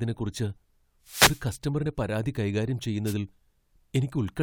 ആയതിനെക്കുറിച്ച് ഒരു കസ്റ്റമറിന്റെ പരാതി കൈകാര്യം ചെയ്യുന്നതിൽ എനിക്ക് ഉൽകണ്ഠ